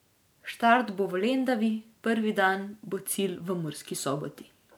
Štart bo v Lendavi, prvi dan bo cilj v Murski Soboti.